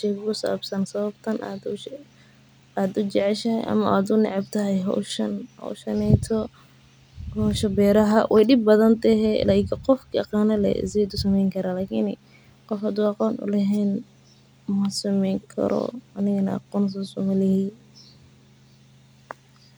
sawabta aa u jeceshahay hoshan ama aa u necebtahay hosha beerahq wey dib badan